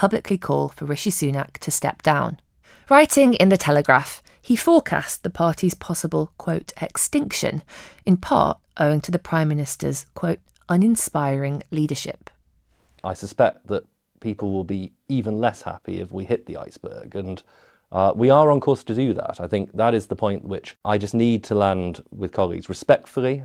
publicly call for Rishi Sunak to step down. Writing in The Telegraph, he forecast the party's possible, quote, extinction, in part owing to the Prime Minister's, quote, uninspiring leadership. I suspect that people will be even less happy if we hit the iceberg. And uh, we are on course to do that. I think that is the point which I just need to land with colleagues respectfully